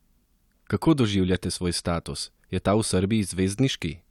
Kako doživljate svoj status, je ta v Srbiji zvezdniški?